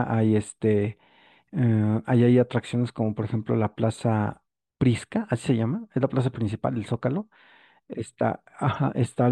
hay este, eh, ahí hay atracciones como por ejemplo la Plaza Prisca, así se llama, es la plaza principal, el Zócalo. Está, ajá, está